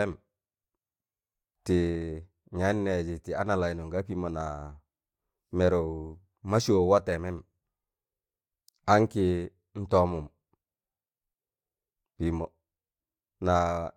tịị nyaan nẹẹjị tị ana laịnọ ngapịịmọ na mẹrụk ma sọọu wa tẹẹmẹm ankị ntọọmụm pịịmọ na